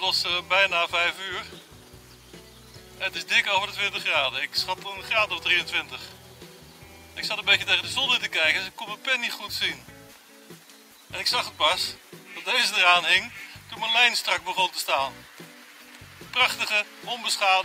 inmiddels eh, bijna 5 uur. het is dik over de 20 graden. Ik schat een graad of 23. Ik zat een beetje tegen de zon in te kijken, dus ik kon mijn pen niet goed zien. En ik zag het pas, dat deze eraan hing, toen mijn lijn strak begon te staan prachtige, onbeschadigde,